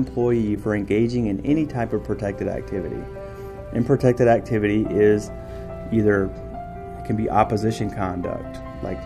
employee for engaging in any type of protected activity. And protected activity is either it can be opposition conduct, like